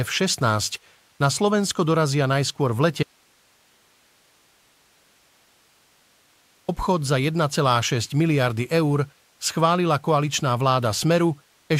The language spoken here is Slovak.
F-16, na Slovensko dorazia najskôr v lete Obchod za 1,6 miliardy eur schválila koaličná vláda Smeru